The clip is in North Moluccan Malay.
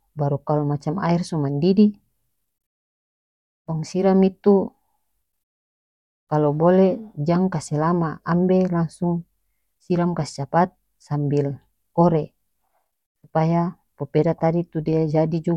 baru kalo macam aer so mandidih tong siram itu kalo boleh jang kase lama ambe langsung siram kas capat sambil kore supaya popeda tadi tu dia jadi